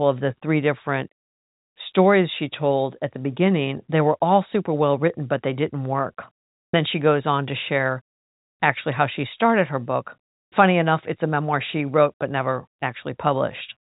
of the three different stories she told at the beginning. They were all super well written, but they didn't work. Then she goes on to share actually how she started her book Funny enough, it's a memoir she wrote but never actually published.